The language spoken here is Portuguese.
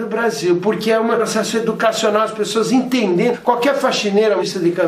do Brasil, porque é um processo educacional, as pessoas entendendo. Qualquer faxineira, motorista de